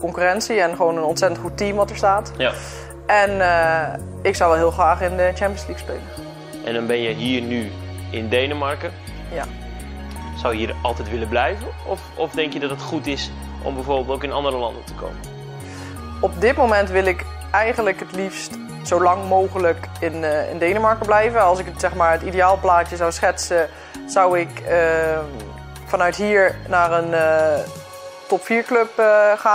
concurrentie en gewoon een ontzettend goed team wat er staat. Ja. En ik zou wel heel graag in de Champions League spelen. En dan ben je hier nu in Denemarken. Ja. Zou je hier altijd willen blijven? Of, of denk je dat het goed is om bijvoorbeeld ook in andere landen te komen? Op dit moment wil ik eigenlijk het liefst zo lang mogelijk in, eh, in Denemarken blijven. Als ik het, zeg maar, het ideaalplaatje zou schetsen, zou ik ehm, vanuit hier naar een eh, top 4 club eh, gaan.